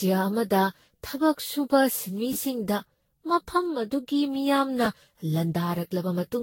ꯑꯃꯗ ꯊꯕꯛ ꯁꯨꯕ ꯁꯤꯟꯃꯤꯁꯤꯡꯗ ꯃꯐꯝ ꯑꯗꯨꯒꯤ ꯃꯤꯌꯥꯝꯅ ꯂꯥꯟꯗꯥꯔꯛꯂꯕ ꯃꯇꯨꯡꯗ